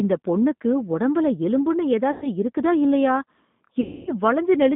இந்தப் பொண்ணுக்கு ஒடம்புல எலும்புன்னு எதாச்சும் இருக்குதா இல்லையா...! வளைஞ்சு